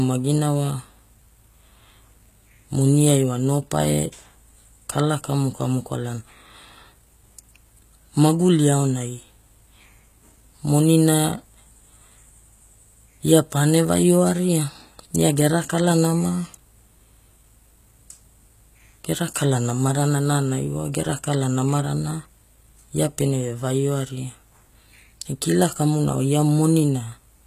augamagina wa moniai wa no pae kala kamukamu kwalana maguli aonai monina ia paene vaioaria, ia gera kala nama, gera kala namarana nanaiwa, gera kala namarana ia pene vevaioaria. Kila kamuna wa ia monina